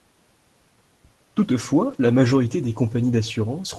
Toutefois, la majorité des compagnies d’assurance